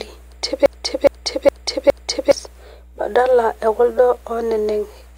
tipika badala ekuldo ooneneng